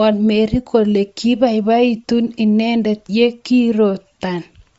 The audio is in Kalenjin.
Mary kole kibaibaitu inete ya kiirotan